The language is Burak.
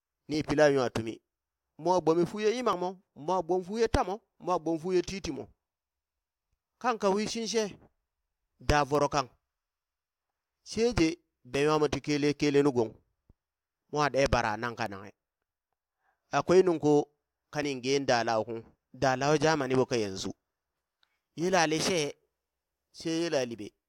ni pila nwa tumi mo gbome fu ye yimang mo, mwa gbomfu tamo, mwa gbomfu ye titimo, kangka wishitshe da voro kang sheje be nwamo ti kele kele nu gong, mwa ɗe bara nang ka nanghe, akwai nungko kanin geen da laukung da lau zamaniɓo ka yanzu, yelalishe shee yelaliɓe